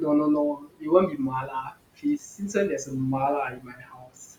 no no no it won't be mala please since when there's a mala in my house